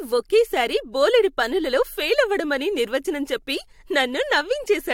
ఒకేసారి బోలెడు పనులలో ఫెయిలవ్వడం అని నిర్వచనం చెప్పి నన్ను నవ్వించేసాడు.